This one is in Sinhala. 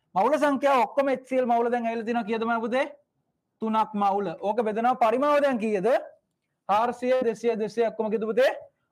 මවුල සංඛ්‍යාව ඔක්කොම එත්සල් මවුල දැන් ඇල තින කියදම පුතේ තුනක් මවුල ඕක බෙදෙනවා පරිමාවදයන් කියද හාර්සිය දෙසිය දෙසය ඔක්කොම කිතුපුතේ